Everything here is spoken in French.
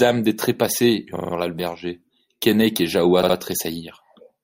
âmes des Trépassés ! hurla le berger, Keinec et Jahoua tressaillirent.